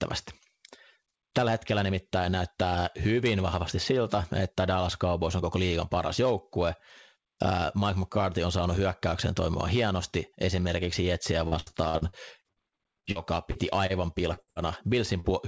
viihdyttävästi. Tällä hetkellä nimittäin näyttää hyvin vahvasti siltä, että Dallas Cowboys on koko liigan paras joukkue. Mike McCarthy on saanut hyökkäyksen toimimaan hienosti esimerkiksi Jetsiä vastaan, joka piti aivan pilkkana Billsin